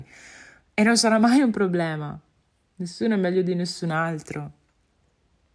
E non sarà mai un problema, nessuno è meglio di nessun altro.